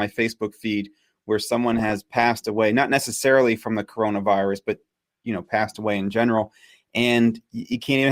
my Facebook feed where someone has passed away, not necessarily from the coronavirus, but, you know, passed away in general. And you can't even